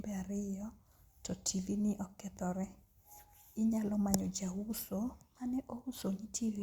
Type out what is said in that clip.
ariyo to Tv ni okethore, inyalo manyo jauso mane ousoni Tv